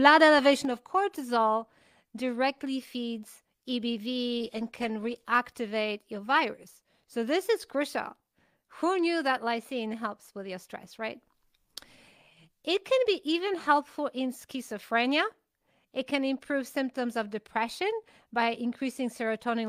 elevation of cortisol directly feeds EBV and can reactivate your virus. So, this is crucial. Who knew that lysine helps with your stress, right? It can be even helpful in schizophrenia it can improve symptoms of depression by increasing serotonin